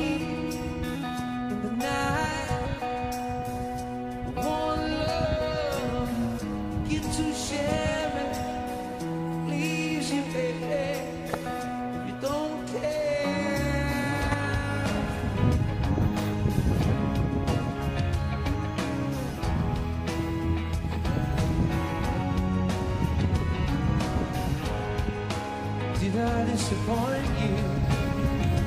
Did I disappoint you?